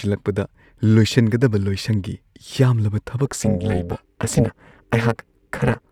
ꯂꯣꯏꯁꯤꯜꯂꯛꯄꯗ ꯂꯣꯏꯁꯤꯟꯒꯗꯕ ꯂꯣꯏꯁꯪꯒꯤ ꯌꯥꯝꯂꯕ ꯊꯕꯛꯁꯤꯡ ꯂꯩꯕ ꯑꯁꯤꯅ ꯑꯩꯍꯥꯛ ꯈꯔ